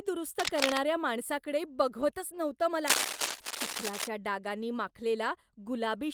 दुरुस्त करणाऱ्या माणसाकडे बघवतच नव्हतं मला. चिखलाच्या डागांनी माखलेला गुलाबी